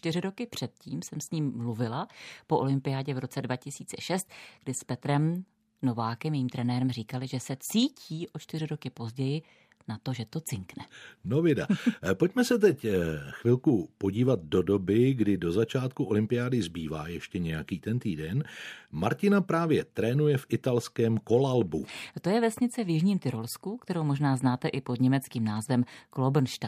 čtyři roky předtím jsem s ním mluvila po olympiádě v roce 2006, kdy s Petrem Novákem, jejím trenérem, říkali, že se cítí o čtyři roky později na to, že to cinkne. No vida. Eh, pojďme se teď eh, chvilku podívat do doby, kdy do začátku olympiády zbývá ještě nějaký ten týden. Martina právě trénuje v italském Kolalbu. To je vesnice v Jižním Tyrolsku, kterou možná znáte i pod německým názvem Klobenstein.